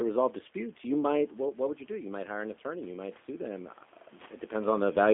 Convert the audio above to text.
resolve disputes, you might, what, what would you do? You might hire an attorney, you might sue them. Uh, um, it depends on the value